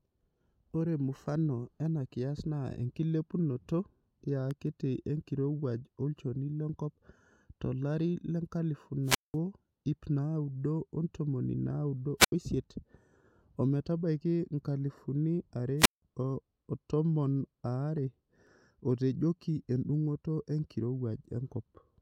Ore mfano ena kias naa enkilepunotot yaakiti enkirowuaj olchoni lenkop tolari lenkalifu iip naaudo ontomoni naaudo oisiet ometabaiki nkalifuni are otomon aare otejoki endungoto enkirowuaj enkop.